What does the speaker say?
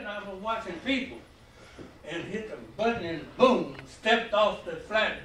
and I was watching people and hit the button and boom, stepped off the flatbed